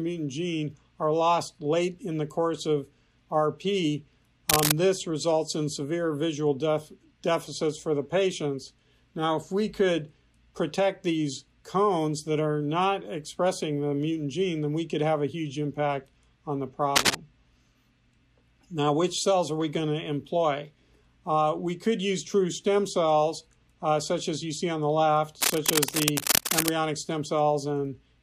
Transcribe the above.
mutant gene, are lost late in the course of RP, um, this results in severe visual def deficits for the patients. Now, if we could protect these cones that are not expressing the mutant gene, then we could have a huge impact on the problem. Now, which cells are we going to employ? Uh, we could use true stem cells, uh, such as you see on the left, such as the embryonic stem cells and